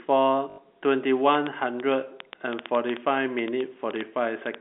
four twenty One Hundred and forty five minute forty five